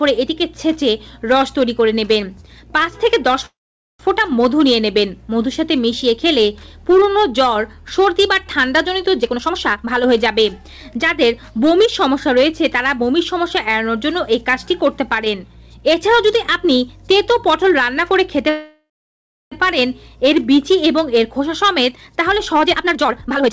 এটিকে ছেঁচে রস তৈরি করে নেবেন পাঁচ থেকে দশ ফোঁটা মধু নিয়ে নেবেন মধুর সাথে মিশিয়ে খেলে পুরনো জ্বর সর্দি বা ঠান্ডাজনিত যে কোনো সমস্যা ভালো হয়ে যাবে যাদের বমির সমস্যা রয়েছে তারা বমির সমস্যা এড়ানোর জন্য এই কাজটি করতে পারেন এছাড়াও যদি আপনি তেতো পটল রান্না করে খেতে পারেন এর বিচি এবং এর খোসা সমেত তাহলে সহজে আপনার জ্বর ভালো হয়ে